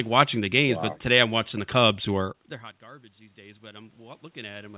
watching the games. Wow. But today I'm watching the Cubs, who are they're hot garbage these days. But I'm looking at it, I'm like,